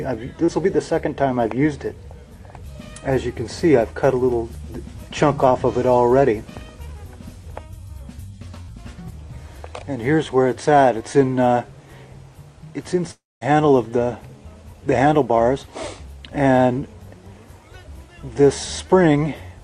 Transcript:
I've, this will be the second time I've used it. As you can see, I've cut a little chunk off of it already. And here's where it's at. It's in uh, it's inside handle of the the handlebars, and this spring